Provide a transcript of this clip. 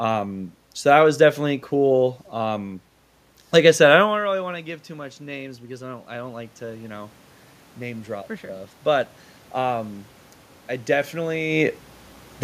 um so that was definitely cool um like i said i don't really want to give too much names because i don't i don't like to you know name drop for sure stuff. but um i definitely